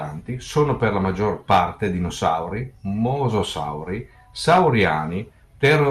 abitanti sono per la maggior parte dinosauri, mososauri, sauriani,